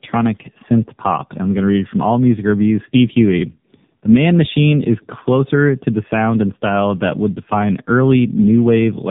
electronic synth pop. And I'm going to read from All Music Review, Steve Huey. The Man Machine is closer to the sound and style that would define early new wave